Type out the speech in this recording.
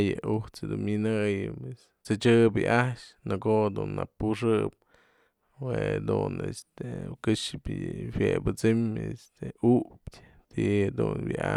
yë ujt'së mynëyën t'sedyëbë yë a'ax në ko'o dun në puxë'ëp jue dun este këxë bi'i jue bësëm bi'i u'utyë ti'i jedun wyajpë